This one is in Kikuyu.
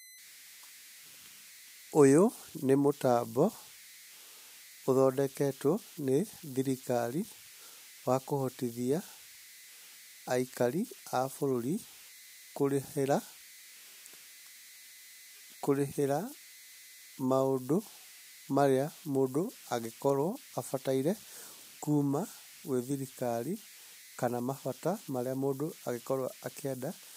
Ũyũ nĩ mũtambo ũthondeketwo nĩ thirikari wa kũhotithia aikari a bũrũri kũrĩhĩra kũrĩhĩra maũndũ marĩa mũndũ angĩkorwo abataire kuuma gwĩ thirikari kana mabata marĩa mũndũ angĩkorwo akĩenda